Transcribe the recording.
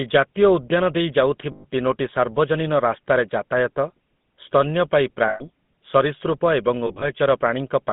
ଜାତୀୟ ଉଦ୍ୟାନ ଦେଇ ଯାଉଥିବା ତିନୋଟି ସାର୍ବଜନୀନ ରାସ୍ତାରେ ଯାତାୟାତ, ସ୍ତନ୍ୟପାୟୀ ପ୍ରାଣୀ, ସରୀସୃପ ଏବଂ ଉଭୟଚର ପ୍ରାଣୀଙ୍କ